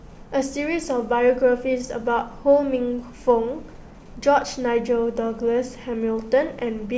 a series of biographies about Ho Minfong George Nigel Douglas Hamilton and